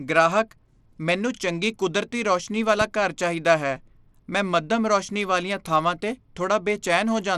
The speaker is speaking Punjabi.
ਗ੍ਰਾਹਕ, "ਮੈਨੂੰ ਚੰਗੀ ਕੁਦਰਤੀ ਰੋਸ਼ਨੀ ਵਾਲਾ ਘਰ ਚਾਹੀਦਾ ਹੈ, ਮੈਂ ਮੱਧਮ ਰੌਸ਼ਨੀ ਵਾਲੀਆਂ ਥਾਵਾਂ 'ਤੇ ਥੋੜਾ ਬੇਚੈਨ ਹੋ